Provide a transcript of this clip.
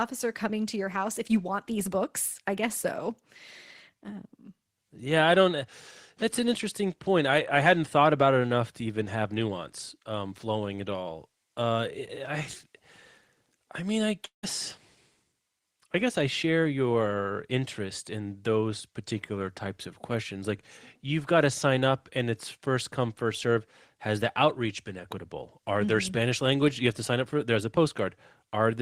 officer coming to your house if you want these books? I guess so. Um, yeah, I don't. That's an interesting point. I, I hadn't thought about it enough to even have nuance um, flowing at all uh, I, I mean, I guess, I guess I share your interest in those particular types of questions. Like, you've got to sign up, and it's first come, first serve. Has the outreach been equitable? Are mm-hmm. there Spanish language? You have to sign up for. There's a postcard. Are